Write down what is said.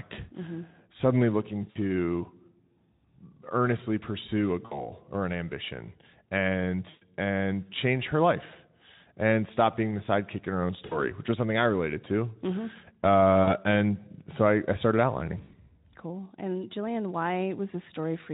mm-hmm. suddenly looking to earnestly pursue a goal or an ambition and and change her life and stop being the sidekick in her own story, which was something I related to. Mm-hmm. Uh, and so I, I started outlining. Cool. And Jillian, why was this story for